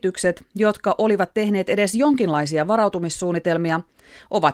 yritykset, jotka olivat tehneet edes jonkinlaisia varautumissuunnitelmia, ovat